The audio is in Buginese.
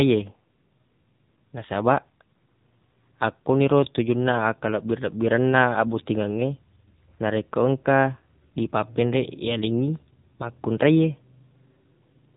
e nasabaq akko niro tujunna akkalebbire-lebbirenna abbotingengnge narekko engka dui papenreq yalengngi makkunrei e.